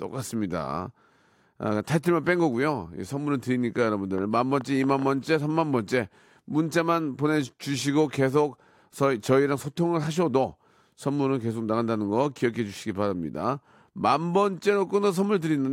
똑같습니다. 어, 타이틀만 뺀 거고요. 선물은 드리니까 여러분들 만 번째, 이만 번째, 삼만 번째 문자만 보내주시고 계속 서, 저희랑 소통을 하셔도 선물은 계속 나간다는 거 기억해 주시기 바랍니다. 만 번째로 끊어 선물 드리는데